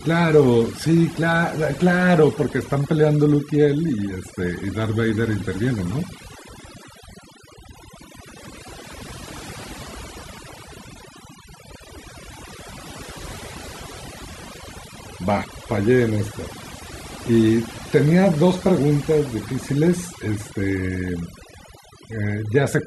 Claro, sí, claro, claro, porque están peleando Luke y él y este y Darth Vader interviene, ¿no? Va, fallé en esta. Y tenía dos preguntas difíciles, este, eh, ya sé